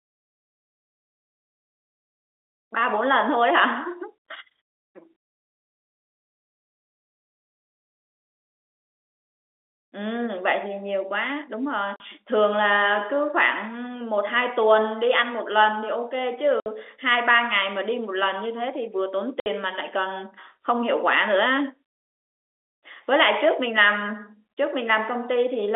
ba bốn lần thôi hả ừ, vậy thì nhiều quá đúng rồi thường là cứ khoảng một hai tuần đi ăn một lần thì ok chứ hai ba ngày mà đi một lần như thế thì vừa tốn tiền mà lại còn không hiệu quả nữa với lại trước mình làm trước mình làm công ty thì